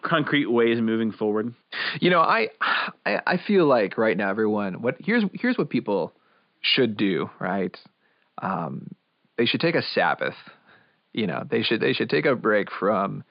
concrete ways moving forward? You know, I, I, I feel like right now everyone what here's here's what people should do, right? Um, they should take a Sabbath. You know, they should they should take a break from